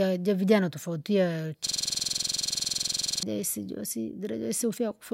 javijana tofauti ya- jaisi josi vila josi ufyaukufura